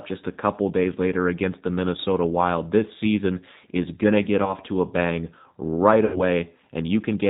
just a couple days later against the Minnesota Wild. This season is going to get off to a bang right away and you can get